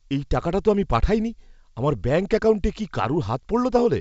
এই টাকাটা তো আমি পাঠাইনি। আমার ব্যাঙ্ক অ্যাকাউন্টে কি কারুর হাত পড়ল তাহলে?